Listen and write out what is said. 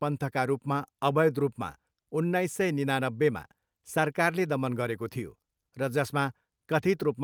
पन्थका रूपमा अवैध रूपमा उन्नाइस सय निनानाब्बेमा सरकारले दमन गरेको थियो र जसमा कथित रूपमा